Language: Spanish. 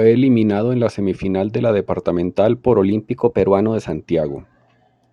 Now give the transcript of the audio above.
eliminado en la semifinal de la Departamental por Olímpico Peruano de Santiago.